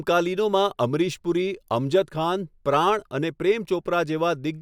સમકાલીનોમાં અમરીશ પુરી, અમજદ ખાન, પ્રાણ અને પ્રેમ ચોપરા જેવા